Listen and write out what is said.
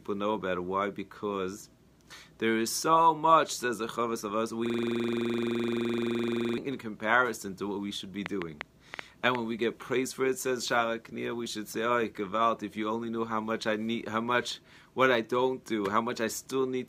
know about it. Why? Because there is so much, says the Chavas of us, we in comparison to what we should be doing. And when we get praised for it, says Sharaknia, we should say, Oh, Gevalt, if you only knew how much I need, how much, what I don't do, how much I still need